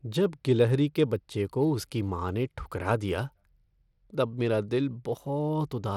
जब गिलहरी के बच्चे को उसकी माँ ने ठुकरा दिया तब मेरा दिल बहुत उदास